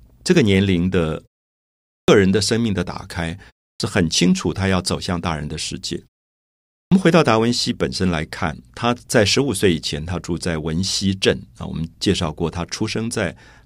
这个年龄的个人的生命的打开是很清楚，他要走向大人的世界。们回到达文西本身来看，他在十五岁以前，他住在文西镇啊。我们介绍过，他出生在